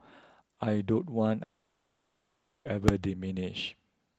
I don't want ever diminish